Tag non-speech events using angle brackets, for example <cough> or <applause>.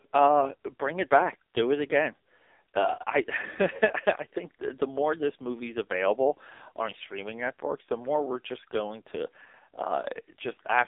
Uh, bring it back. Do it again. Uh, I <laughs> I think the more this movie's available on streaming networks, the more we're just going to uh, just